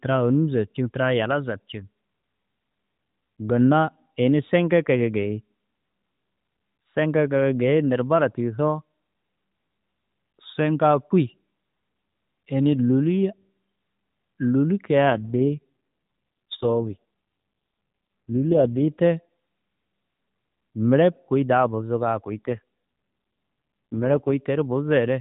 Tira ônum zepciŋ tira yala zepciŋ. Ginna ini seŋke kege geeyiŋ seŋke kege geeyine ru bara tigisoo seŋk kûi ini lûli lûlu kee addi soog. Lûlu addi te mire kôi da buzuga kôi te mire kôi ter u buzere